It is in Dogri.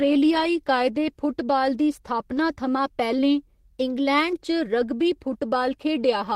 आस्ट्रेलियाई कायदे फुटबाल दी स्थापना थमां पैह्‌‌‌लें इंग्लैंड च रग्बी फुटबाल खेढेआ